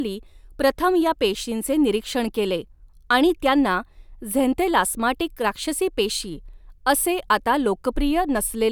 प्रथम या पेशींचे निरीक्षण केले आणि त्यांना 'झेंथेलास्माटिक राक्षसी पेशी' असे आता लोकप्रिय नसलेले